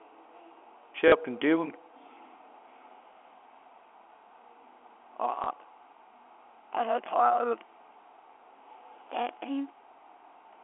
fiyaku n dewu n, «hesitation